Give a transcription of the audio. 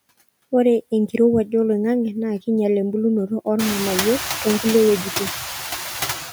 ore enkirowuaj oloingangi naa keinyal embulata oornganayio toonkulie weitin